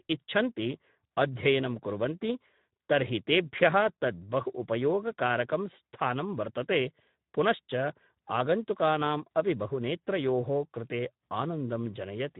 इच्छन्ति अध्ययनं कुर्वन्ति तर्हि तेभ्यः तत् बहु उपयोगकारकं स्थानम् वर्तते पुनश्च आगन्तुकानाम् अपि बहु नेत्रयोः कृते आनन्दं जनयति